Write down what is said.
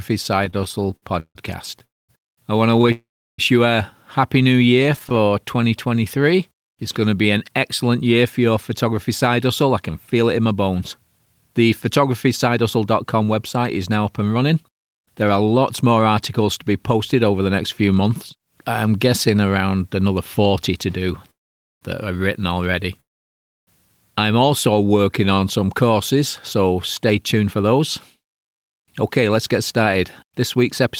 Side Hustle podcast. I want to wish you a happy new year for 2023. It's going to be an excellent year for your photography side hustle. I can feel it in my bones. The photographysidehustle.com website is now up and running. There are lots more articles to be posted over the next few months. I'm guessing around another 40 to do that I've written already. I'm also working on some courses, so stay tuned for those. Okay, let's get started. This week's